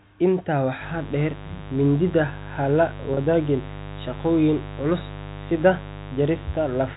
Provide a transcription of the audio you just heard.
Intaa waxaa dheer, mindida ha la wadaagin shaqooyin culus sida jarista lafo